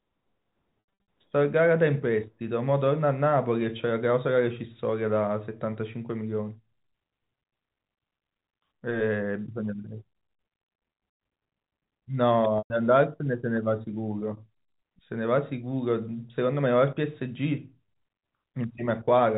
Sta gara da in prestito, mo torna a Napoli e c'è la clausola rescissoria da 75 milioni. E bisogna vedere. No, andarsene se ne va sicuro. Se ne va sicuro. Secondo me va al PSG insieme a Quara,